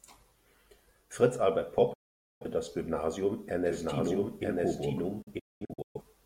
Fritz-Albert Popp das Gymnasium Ernestinum in Coburg.